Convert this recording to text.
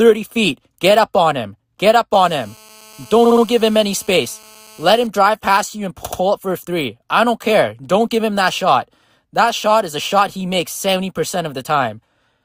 30 feet. Get up on him. Get up on him. Don't give him any space. Let him drive past you and pull up for a three. I don't care. Don't give him that shot. That shot is a shot he makes 70% of the time.